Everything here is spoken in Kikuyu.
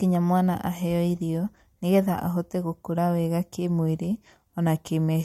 nginya mwana aheo irio, nĩgetha ahote gũkũra wega kĩ-mwĩrĩ, ona